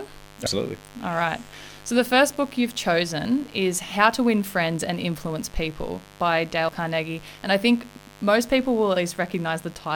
Absolutely. All right. So, the first book you've chosen is How to Win Friends and Influence People by Dale Carnegie. And I think most people will at least recognize the